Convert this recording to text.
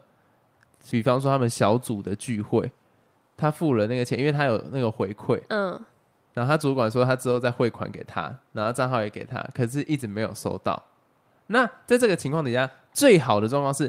比方说他们小组的聚会，他付了那个钱，因为他有那个回馈，嗯，然后他主管说他之后再汇款给他，然后账号也给他，可是一直没有收到。那在这个情况底下，最好的状况是，